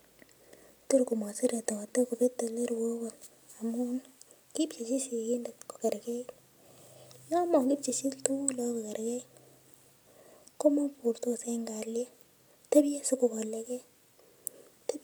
tormaseretote kopete olerue amun kipchechin sikindet kokerkeit yan makipchechi tugul kokerkeit komopurtos eng' kaliet tepie siko kolekee tepchei